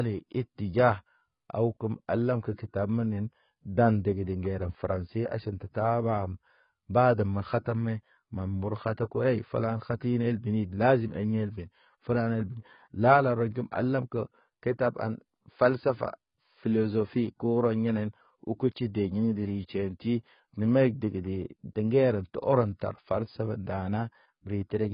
it ja aw kem alam ke ketabanen. Dan dege ge ŋgera franse aʃan te taban am; badem me hatame mam mɔr hatako hey fulan kati ti nen binid lazim el yelbɛ. Fra nelbə la la rɔgim alam ne ko ketab an falsafa. Folosofi ko rɔ ŋenen oko tʃide ɲiŋ de ri tʃan en ti me may degege, de ŋgereŋ to te ɔrɔnta far sebe dana ri tere